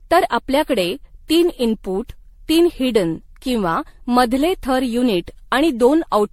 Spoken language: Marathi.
तर आपल्याकडे तीन इनपुट तीन हिडन किंवा मधले थर युनिट आणि दोन